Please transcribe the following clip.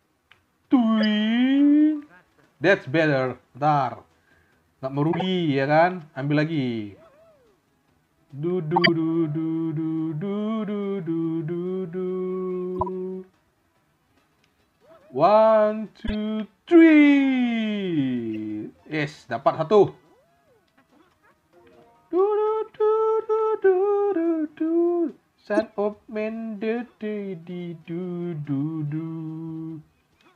Tui. That's better. tar, Nggak merugi, ya kan? Ambil lagi. Du du du du du du du du du du. One, two, three. Yes, dapat satu. Sun of man de de di du du du